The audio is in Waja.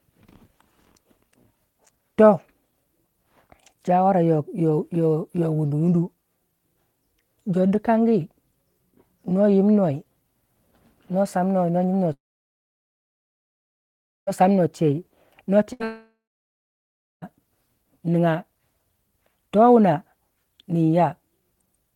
to shawara wunu wundu a chardi kangi no yiminuwei no samiwei no saminuwei no jyinno chawara no yimnoi no samno chei nigya towuna nigyiya